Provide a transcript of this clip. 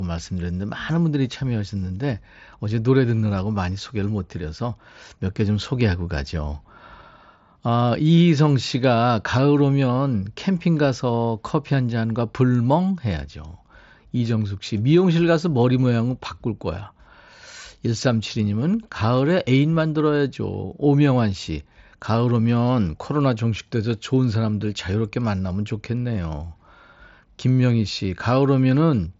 말씀드렸는데 많은 분들이 참여하셨는데 어제 노래 듣느라고 많이 소개를 못 드려서 몇 개 좀 소개하고 가죠. 아, 이희성 씨가 가을 오면 캠핑 가서 커피 한 잔과 불멍 해야죠. 이정숙 씨, 미용실 가서 머리 모양 바꿀 거야. 1372님은 가을에 애인 만들어야죠. 오명환 씨. 가을 오면 코로나 종식돼서 좋은 사람들 자유롭게 만나면 좋겠네요. 김명희 씨. 가을 오면은